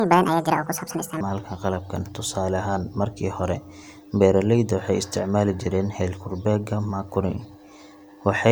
badan ayaa jira oo ku saabsan isticmaalka qalabkan. Tusaale ahaan, markii hore, beeraleyda waxay isticmaali jireen heerkulbeegga mercury, waxayna